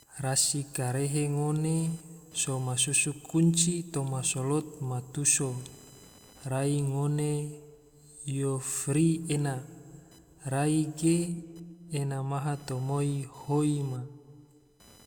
rasi karehe ngone so masusu kunci toma slot ma tuso, rai ngone yo fri ena, rai ge, ena ma tomoi hoi ma